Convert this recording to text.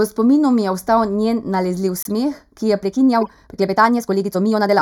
spominu mi je ostal njen nalezljiv smeh, ki je prekinjal klepetanje s kolegico Mijo na